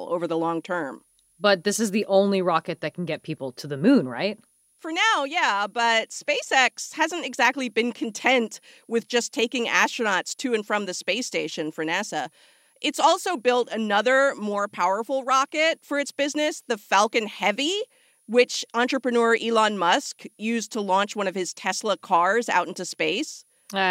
over the long term. But this is the only rocket that can get people to the moon, right? For now, yeah, but SpaceX hasn't exactly been content with just taking astronauts to and from the space station for NASA. It's also built another more powerful rocket for its business, the Falcon Heavy, which entrepreneur Elon Musk used to launch one of his Tesla cars out into space.